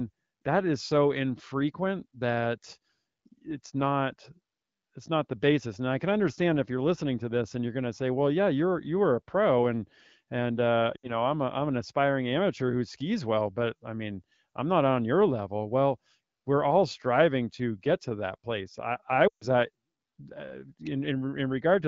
that is so infrequent that it's not it's not the basis. And I can understand if you're listening to this and you're going to say, "Well, yeah, you're you are a pro, and and uh, I'm a, I'm an aspiring amateur who skis well, but I mean I'm not on your level." Well, we're all striving to get to that place. I, I at uh, in, in in regard to